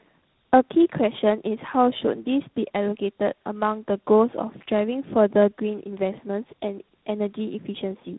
a key question is how should these be allocated among the goals of driving further green investments and energy efficiency